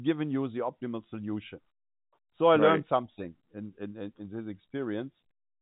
given you the optimal solution. So I right. learned something in, in, in this experience.